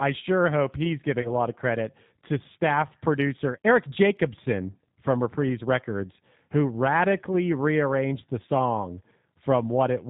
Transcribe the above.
I sure hope he's giving a lot of credit to staff producer Eric Jacobson from Reprise Records, who radically rearranged the song from what it